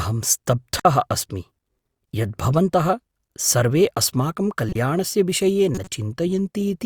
अहं स्तब्धः अस्मि यत् भवन्तः सर्वे अस्माकं कल्याणस्य विषये न चिन्तयन्ति इति।